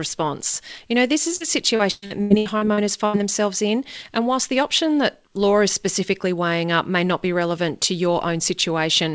response. You know, this is a situation that many homeowners find themselves in, and whilst the option that Laura is specifically weighing up may not be relevant to your own situation,